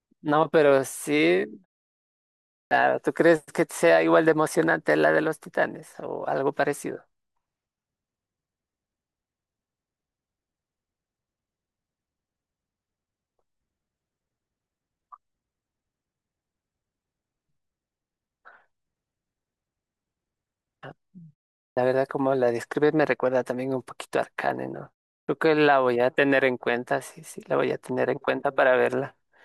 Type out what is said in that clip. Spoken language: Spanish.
no, pero sí. Claro, ¿tú crees que sea igual de emocionante la de los Titanes o algo parecido? La verdad, como la describes, me recuerda también un poquito a Arcane, ¿no? Creo que la voy a tener en cuenta, sí, sí, la voy a tener en cuenta para verla.